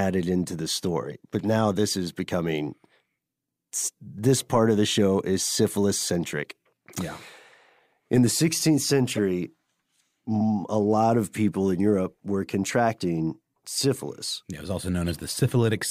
added into the story, but now this is becoming this part of the show is syphilis centric. Yeah. In the 16th century, a lot of people in Europe were contracting syphilis. Yeah, it was also known as the syphilitic